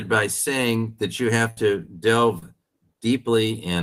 by saying that you have to delve deeply and